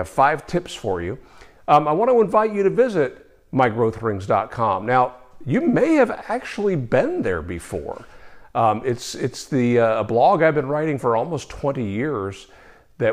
five tips for you, um, I want to invite you to visit mygrowthrings.com. Now, you may have actually been there before. Um, it's it's the uh, blog I've been writing for almost 20 years that